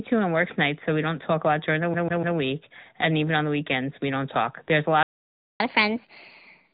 and works nights, so we don't talk a lot during the week, and even on the weekends we don't talk. There's a lot of friends,